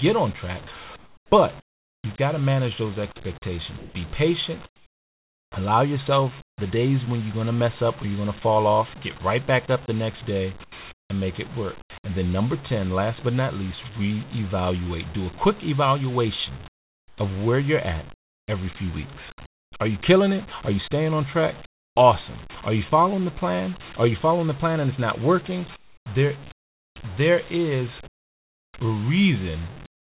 get on track. But you've got to manage those expectations. Be patient. Allow yourself the days when you're going to mess up, when you're going to fall off, get right back up the next day and make it work. And then, number 10, last but not least, reevaluate. Do a quick evaluation of where you're at every few weeks. Are you killing it? Are you staying on track? Awesome. Are you following the plan? Are you following the plan and it's not working? There, there is reason